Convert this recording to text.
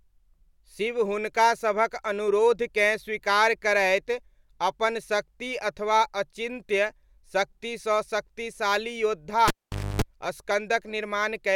शिव हुनका सभक अनुरोधकेँ स्वीकार करैत अपन शक्ति अथवा अचिन्त्य शक्तिसँ शक्तिशाली योद्धा स्कन्दक निर्माण